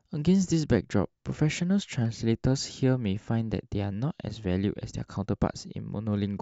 against this backdrop professional translators here may find that they are not as valued as their counterparts in monolingual